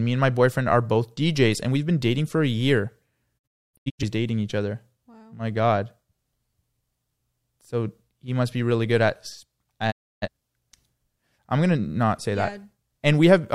Me and my boyfriend are both DJs, and we've been dating for a year. Two DJs dating each other. Wow. My God. So he must be really good at at. I'm gonna not say that. Yeah. And we have